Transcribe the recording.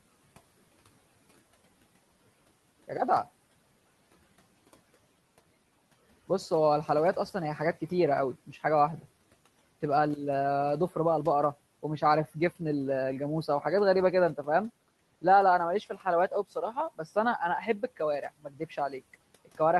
يا جدع بص هو الحلويات اصلا هي حاجات كتيره قوي مش حاجه واحده تبقى ال- ضفر بقى البقره ومش عارف جفن ال- الجاموسه وحاجات غريبه كده انت فاهم لا لا انا ماليش في الحلويات قوي بصراحه بس انا انا احب الكوارع ما اكدبش عليك الكوارع